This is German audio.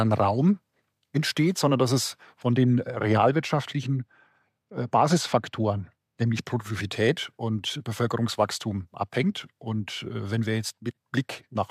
Raum entsteht, sondern dass es von den realwirtschaftlichen äh, Basisfaktoren, nämlich Produktivität und Bevölkerungswachstum abhängt. Und äh, wenn wir jetzt mit Blick nach